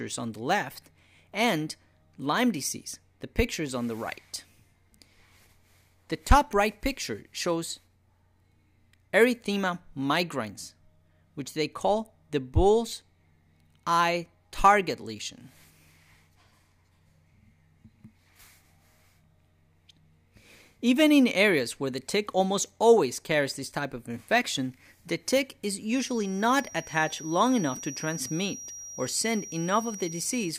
on the left, and Lyme disease, the pictures on the right. The top right picture shows erythema migrans, which they call the bull's eye target lesion. Even in areas where the tick almost always carries this type of infection, the tick is usually not attached long enough to transmit or send enough of the disease